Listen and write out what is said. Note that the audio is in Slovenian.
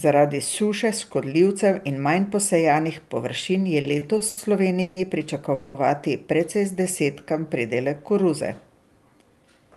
Zaradi suše, škodljivcev in manj posejanih površin je letos v Sloveniji pričakovati precej zdesetkan pridelek koruze.